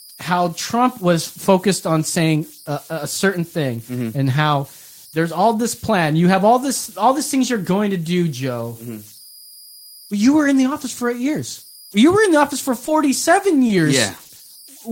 how Trump was focused on saying a, a certain thing mm-hmm. and how there's all this plan. You have all this, all these things you're going to do, Joe. Mm-hmm. you were in the office for eight years. You were in the office for 47 years. Yeah